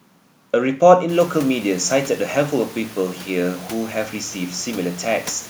a report in local media cited a handful of people here who have received similar text